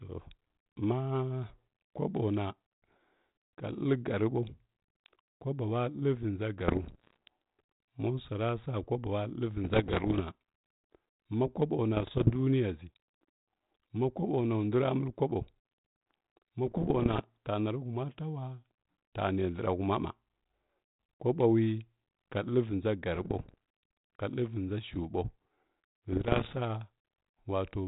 To ma ho ɓona ka nɗri gari bau koɓowa ləvi nʒa gam masuazasa kobowa ləvi nʒa ganuna makaɓona sua duniya ʒə ma kabona nduza məli kaɓo ma kaɓona tana nehuma tawa tane lhəra huula mɓa koboul ka la’vi nʒa garibav ka ləvi nʒa shu bau ghəʒi rasa wato